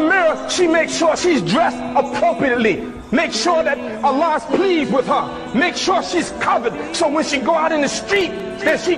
mirror, she makes sure she's dressed appropriately. Make sure that Allah is pleased with her. Make sure she's covered. So when she go out in the street, that she